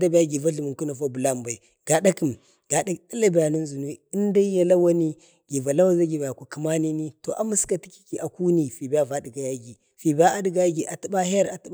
kadagi va jləmi fa bəlan bai, gadakəm, gadak dalaben nən ʒəmu indai ya lawani gi va lawaʒa yalka kəmanini to a məskati kaiki akoni, fi ba adga yagi atəba her atəba